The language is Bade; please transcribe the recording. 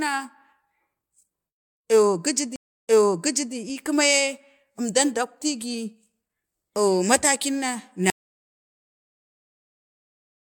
guna, gi ji du te kəma yee əmdan dakti gi oh matakin na na